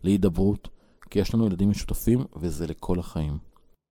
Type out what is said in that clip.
להידברות, כי יש לנו ילדים משותפים וזה לכל החיים.